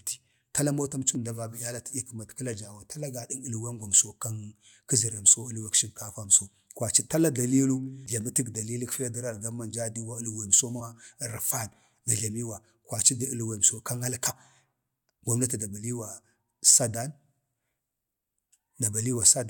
tala mota in cənotku tala gadag əlwengwamso kan kəzərəmso əlweg sənkafamso kwaci tata dalili jlamətəg dalilək federal gomman jaa duwa əlwem so mama rəfan da jlamiwa kwaci əlwemso kan alkama gomnati da baliiwa sadan da baliiwa